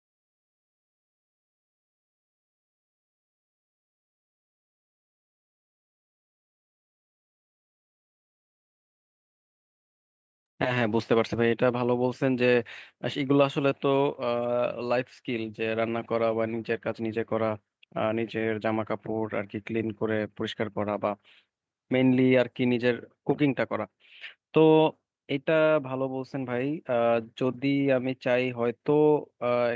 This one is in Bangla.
হ্যাঁ হ্যাঁ বুঝতে পারছি ভাই এটা ভালো বলছেন যে আস- এগুলো আসলে তো লাইফ স্কিল যে রান্না করা বা নিজের কাজ নিজে করা আহ, নিজের জামা কাপড় আর কি ক্লিন করে পরিষ্কার করা মেইনলি আর কি নিজের কুকিংটা করা তো এটা ভালো বলছেন ভাই আহ, যদি আমি চাই হয়তো আহ,